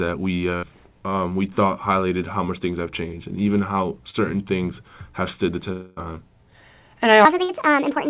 that we have, um, we thought highlighted how much things have changed and even how certain things have stood the test time. And I also think it's um, important to realize